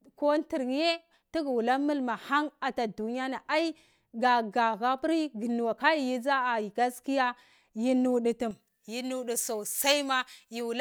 ko ntir nhoh ye tuguwala mulmul hon ata dunya ni ai gagu ha piri guni ai yidza gaskiya yunudu hum yinudu tom sosai ma yuna